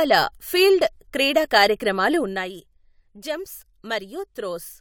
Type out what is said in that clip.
Field క్రీడా కార్యక్రమాలు ఉన్నాయి, జంప్స్ మరియు త్రోస్.